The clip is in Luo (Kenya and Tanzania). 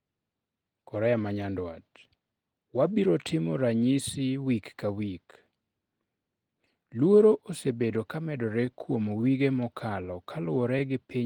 Korea manyandwat: Wabiro timo ranysi wik kawik. Luoro osebedo kamedore kuom wige mokalo kaluore gi piny